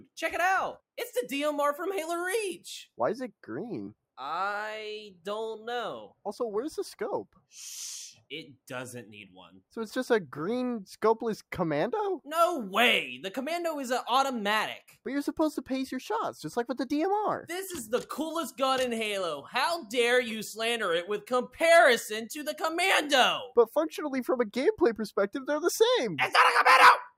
check it out. It's the DMR from Halo Reach. Why is it green? I don't know. Also, where's the scope? Shh, it doesn't need one. So it's just a green scopeless commando? No way! The commando is an automatic. But you're supposed to pace your shots, just like with the DMR. This is the coolest gun in Halo. How dare you slander it with comparison to the commando? But functionally, from a gameplay perspective, they're the same. It's not a commando!